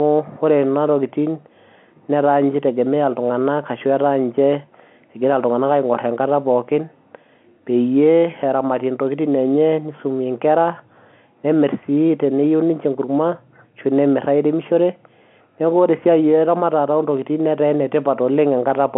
amu ore ena tokitin netaa nche itegemea iltung'anak ashu etaa nche egira iltung'anak aing'or enkata pookin peyie eramatie intokitin enye nisumie inkera, nemir sii teneyeu ninche enkuruma ashu nemir airemishore. Neeku ore esiai eramatata oo ntokitin netaa ene tipat oleng' enkata